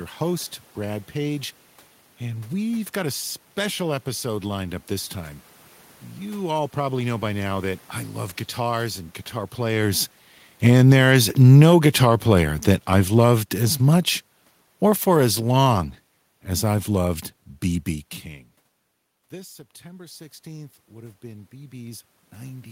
host, Brad Page, and we've got a special episode lined up this time. You all probably know by now that I love guitars and guitar players, and there's no guitar player that I've loved as much or for as long as I've loved BB King. This September 16th would have been BB's